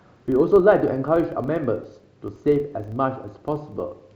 we also like to encourage our members to save as much as possible